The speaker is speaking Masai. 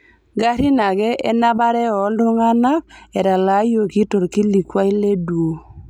Ngarin ake enapare oo ltung'ana etalaayioki tolkilikuai leduoo